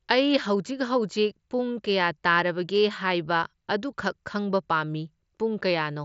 ꯑꯩ ꯍꯧꯖꯤꯛ ꯍꯧꯖꯤꯛ ꯄꯨꯡ ꯀꯌꯥ ꯇꯥꯔꯕꯒꯦ ꯍꯥꯏꯕ ꯑꯗꯨꯈꯛ ꯈꯪꯕ ꯄꯥꯝꯃꯤ, ꯄꯨꯡ ꯀꯌꯥꯅꯣ?